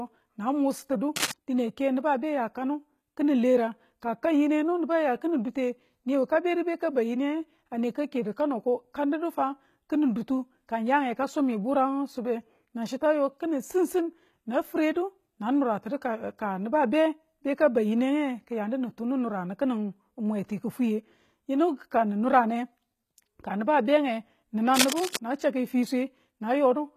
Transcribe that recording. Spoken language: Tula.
nan musu ti̱di dine ke nibu a be ya kanu kini leran ka kan yineng nibu a ya ki̱ni dutuye niwu ka bedu be ka ba yineng a ne ka kedu kano ko kan didi fa kinin dutu ka ng ya ng ka su mi burang sube nan chitu a yo kinin siin siin na firedu nang nura tinu ka ka nibu a be be ka ba yineng nge ki̱ yan du ni tu ni nuran kini mwe ti kifweye yinu ka ni nuran ne ka nibu a be nge nin nan nibu na chake fiswe nan yodu